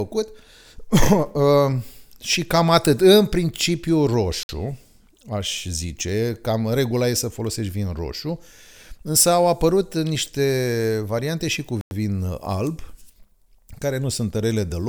făcut. Uh, și cam atât. În principiu roșu, aș zice. Cam regula e să folosești vin roșu. Însă au apărut niște variante și cu vin alb, care nu sunt rele deloc.